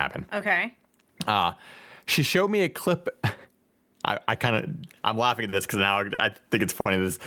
happen. Okay. Uh, she showed me a clip. I, I kind of I'm laughing at this because now I think it's funny. This